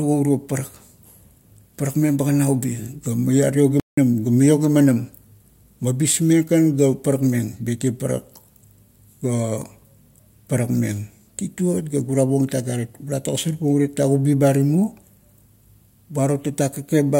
o urio parak, parakmeng bagan naubi, ga miario kimanam, ga mio kimanam, mabismeng kan ga parakmeng, betieng parak ga parakmeng. Tituot ga gurabuong it afarit. Bulat ogasarbuong irie tatak ubi ba timo, buaro tatak kakep ba